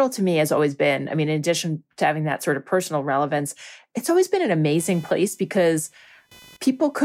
to me has always been, I mean, in addition to having that sort of personal relevance, it's always been an amazing place because people could